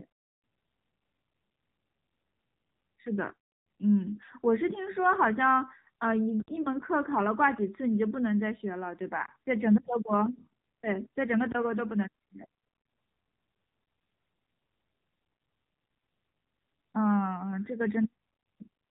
是的，嗯，我是听说好像呃一一门课考了挂几次你就不能再学了，对吧？在整个德国，对，在整个德国都不能。嗯，这个真的